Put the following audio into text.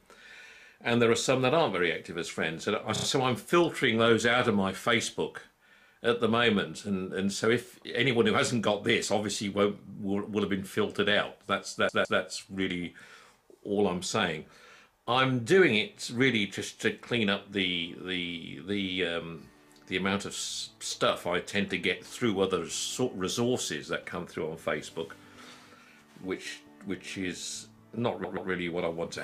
and there are some that aren't very active as friends. And so I'm filtering those out of my Facebook at the moment. And, and so if anyone who hasn't got this obviously won't will, will have been filtered out. That's that's really all I'm saying. I'm doing it really just to clean up the the the um, the amount of stuff I tend to get through other resources that come through on Facebook, which which is not really what I want to